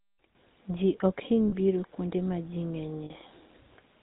Ji ok hiny biro kuonde ma ji ng'enyie.